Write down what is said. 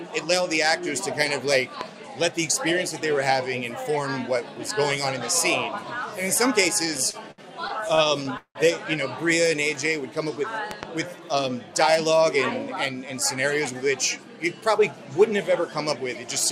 it allowed the actors to kind of like let the experience that they were having inform what was going on in the scene. And in some cases, um, they, you know, Brea and AJ would come up with with um, dialogue and, and, and scenarios which you probably wouldn't have ever come up with just